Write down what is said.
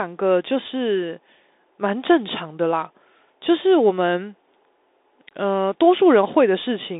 两个就是蛮正常的啦，就是我们呃多数人会的事情，